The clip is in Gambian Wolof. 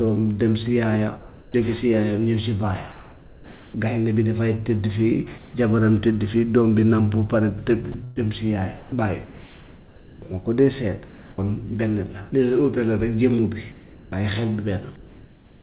doom yi dem si yaayam jóge si yaayam ñëw si baayam, gaynde bi dafay tëdd fii jabaram tëdd fii doom bi nàmpu pare tëb tëb si yaayam baayam dama ko dee seet kon benn la li leen utale rek jëmm bi waaye xel bi benn la.